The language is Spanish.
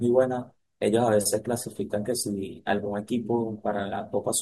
muy buena. Ellos a veces clasifican que si algún equipo para la Copa